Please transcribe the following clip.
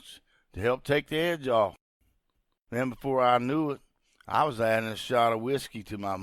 to help take the edge off. Then, before I knew it, I was adding a shot of whiskey to my